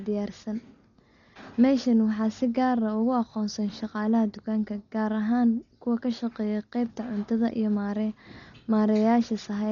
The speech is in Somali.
diyaarka ah iyo caanaha carruurta. Meeshan waxaa si gaar ah ugu aqoonsan shaqaalaha dukaanka, gaar ahaan kuwa ka shaqeeya qeybta cuntada iyo maareeyayaasha sahayda,